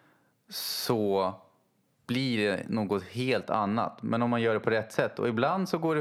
så blir det något helt annat. Men om man gör det på rätt sätt. Och ibland så går det